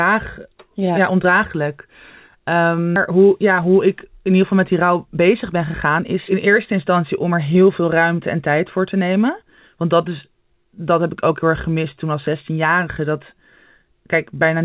ja. ondraaglijk. Ehm, hoe, ja, hoe ik in ieder geval met die rouw bezig ben gegaan, is in eerste instantie om er heel veel ruimte en tijd voor te nemen. Want dat is, dat heb ik ook heel erg gemist toen als 16-jarige. Dat, kijk, bijna